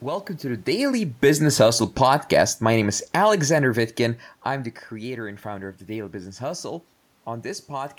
Welcome to the Daily Business Hustle podcast. My name is Alexander Vitkin. I'm the creator and founder of the Daily Business Hustle. On this podcast,